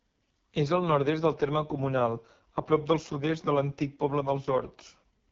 És al nord-est del terme comunal, a prop al sud-est de l'antic poble dels Horts.